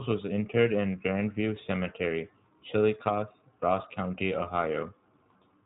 was interred in Grandview Cemetery, Chillicothe, Ross County, Ohio.